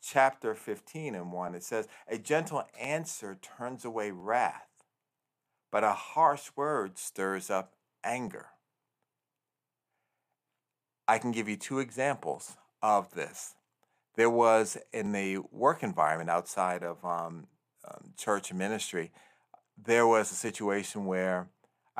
chapter 15 and 1, it says, A gentle answer turns away wrath, but a harsh word stirs up anger. I can give you two examples of this. There was in the work environment outside of um, um, church ministry, there was a situation where